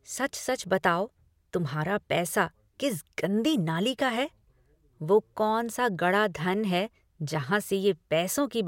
सच सच बताओ तुम्हारा पैसा किस गंदी नाली का है? वो कौन सा गड़ा धन है जहाँ से ये पैसों की